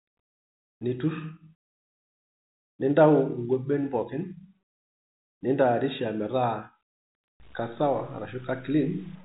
netur, nintau nkoben pookin, nintaarisha metaa kesawa arashu ka clean.